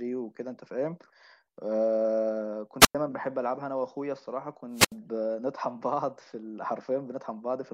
وكده انت فاهم آه كنت دايما بحب العبها انا واخويا الصراحه كنا بنطحن بعض في ال- حرفيا بنطحن بعض في